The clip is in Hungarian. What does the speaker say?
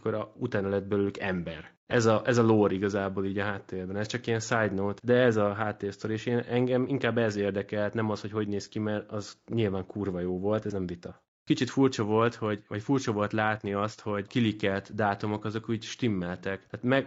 akkor a, utána lett belőlük ember. Ez a, ez a lore igazából így a háttérben, ez csak ilyen side note, de ez a háttérsztor, és én, engem inkább ez érdekelt, nem az, hogy hogy néz ki, mert az nyilván kurva jó volt, ez nem vita. Kicsit furcsa volt, hogy, vagy furcsa volt látni azt, hogy kilikelt dátumok azok úgy stimmeltek. Tehát meg,